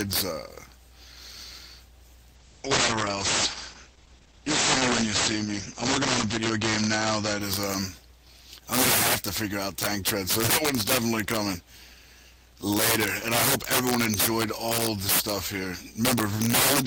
uh, whatever else. You'll see me when you see me. I'm working on a video game now that is, um, I'm gonna have to figure out tank treads, so that one's definitely coming later. And I hope everyone enjoyed all the stuff here. Remember, knowledge